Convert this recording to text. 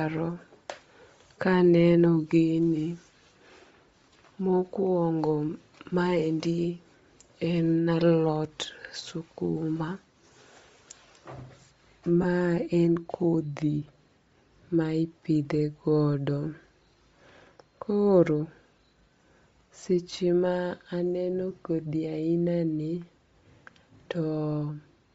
ka aneno gini, mokuongo maendi en alot sukuma. Ma en kodhi ma ipidhe godo. Koro seche ma aneno kodhi ahina ni to